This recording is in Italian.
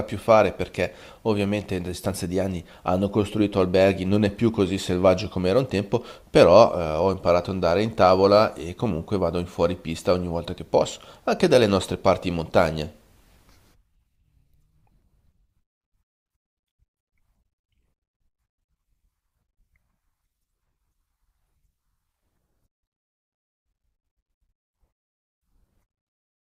più fare perché ovviamente in distanza di anni hanno costruito alberghi, non è più così selvaggio come era un tempo, però eh, ho imparato ad andare in tavola e comunque vado in fuori pista ogni volta che posso, anche dalle nostre parti in montagna.